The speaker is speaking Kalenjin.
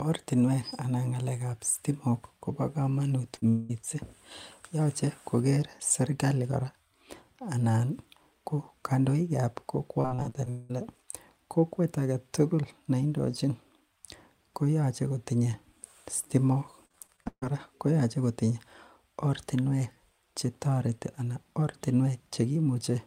ortinwek alaan ngalekab sitimok kobo komonut mising, yoche koker serikali kora anan ko kondoikab kokwonoton kolee kokwet aketukul neindochiny koyoche kotinye sitimok ak kora koyoche kotinye ortinwek chetoreti anan ortinwek chekimuche